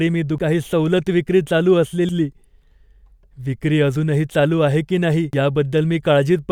मी काही सवलत विक्री चालू असलेली बघितली. विक्री अजूनही चालू आहे की नाही याबद्दल मी काळजीत